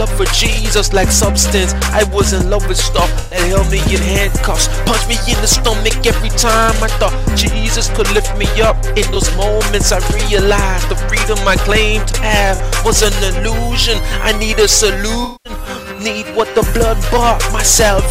love for jesus like substance i was in love with stuff held me in handcuffs punched me in the stomach every time i thought jesus could lift me up in those moments i realized the freedom i claimed to have was an illusion i need a solution need what the blood bought my salvation